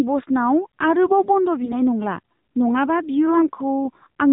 ब'सनाव आरोबाव बन्द बिनाय नंला। नङाबा बियो आंखौ आंनि